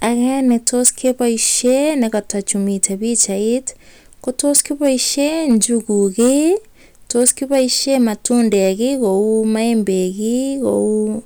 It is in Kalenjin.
agee netos keboishe negata chumiten bichait, ko toskiboishen nyuguuk iih, kotos kiboishee matundeek iih kouu maembeek iih kouu